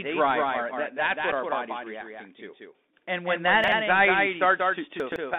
They drive our that, that's what our body's reacting to. And when that anxiety starts to to